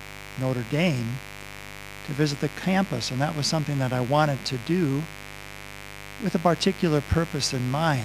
Notre Dame, to visit the campus, and that was something that I wanted to do with a particular purpose in mind.